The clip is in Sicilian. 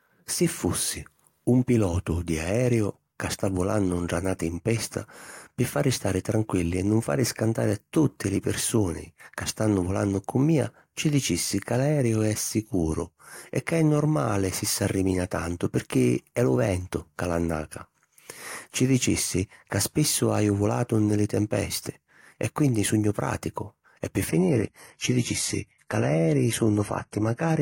Si fussi un pilotu di aeriu ca sta vulannu ntra na timpesta, pi fari stari tranquilli e nun fari scantari a tutti li pirsuni ca stannu vulannu cu mia, ci dicissi ca l’aeriu è sicuru e ca è normali si s'arrimina tantu, pirchì è lu ventu ca l’annaca. Ci dicissi ca spissu haju vulatu nni li timpesti e quinni sugnu pràticu e pi finiri ci dicissi ca l’aeri sunnu fatti macari